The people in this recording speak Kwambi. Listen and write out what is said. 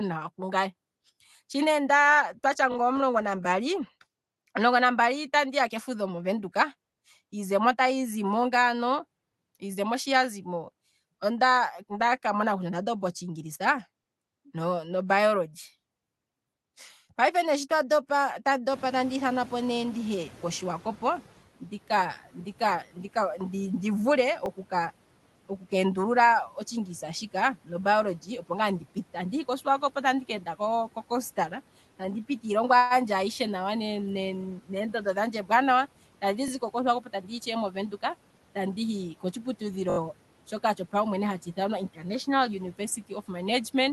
uuwanawa kungaye, sho ne ndatshanga omulongo nambali, omulongo nambali sho nda shanga, ondeya kefudho kovenduka, iizemo tayi zimo ngaano, iizemo sho yazimo ondaka mona kutya onda onda kamona kutya onda ndopa otshiingilisa nobiology payife sho twa, sho nda ndopa, tandi ithanwapo ne ndihe koshiwakopo ndika ndika ndika ndivule plu keendulula otshingilisa shik nobiology opo ngaa ndi pite, tehi koswakop andi keenda ko coastal, andi piti iilongwa yandje ayishe nawa ne- neendondo dhandje eembwanawa, andi ziko koswakop andiya itshewe movenduka, andihi kotshiputudhilo tshopawumwene shoka hatshi ithanwa international university of management,